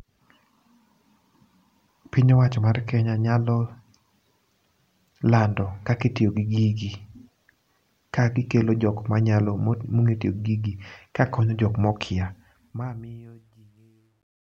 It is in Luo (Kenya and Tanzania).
Piny owacho mar Kenya nyalo lando kakitiyo gi gigi, ka gikelo jok manyalo mong'etiyo gi gigi ka konyo jok mokia. Ma miyo ji ng'eyo